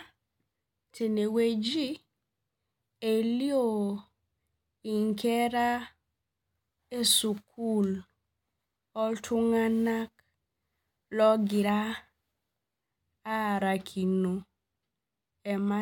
tenewueji elio inkera esukul oltunganak ogira aarakino